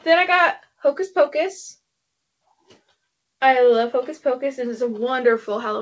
Then I got Hocus Pocus. I love Hocus Pocus. It is a wonderful Halloween